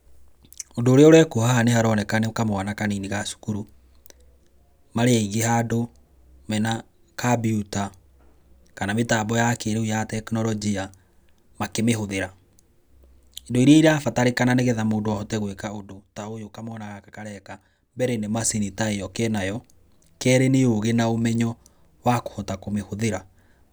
Ũndũ ũrĩa ũrekwo haha nĩharoneka nĩ kamwana kanini ga cukuru, marĩ aingĩ handũ mena kambiũta, kana mĩtambo ya kĩrĩu ya tekinoronjia, makĩmĩhũthĩra indo iria irabatarĩkana nigetha mũndũ ahote gũĩka ũndũ ta ũyũ kamwana gaka kareka mbere nĩ macini ta ĩyo ke nayo, kerĩ nĩ ũgi na ũmenyo wa kũhota kũmĩhũthĩra,